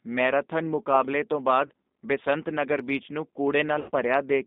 marathon ਮੁਕਾਬਲੇ ਤੋਂ ਬਾਅਦ ਬੇਸੰਤ ਨਗਰ ਬੀਚ ਨੂੰ ਕੂੜੇ ਨਾਲ ਭਰਿਆ ਦੇਖ